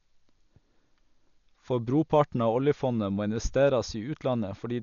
For brorparten av oljefondet må investerast i utlandet fordi